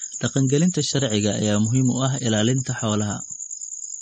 Dhaqangelinta sharciga ayaa muhiim u ah ilaalinta xoolaha.